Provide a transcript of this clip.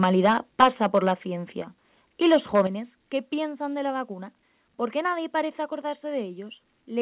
normalidad pasa por la ciencia. ¿Y los jóvenes qué piensan de la vacuna? ¿Por qué nadie parece acordarse de ellos?